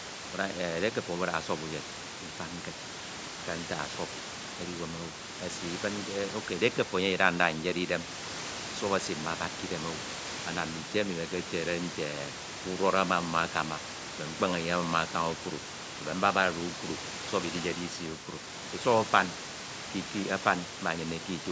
ediedo ofo mudaha suọp uyed ifanke ke ntak ah suọp edi uwem owu esi ifin ke okay edieke ofo enyemde ndida nda enyene idem, esi mbabad k'dem owu amam ite emi eketide nte uduk amamum akama, mme mkpeñe amum akama kpukpru, mme mbaba oro kpukpru, suọp idiyedeisi kpukpru so suọp afan ke ki suọp afom ma nnyin mi ke itu,